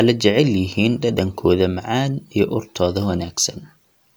la jecel yihiin dhadhankooda macaan iyo urtooda wanaagsan.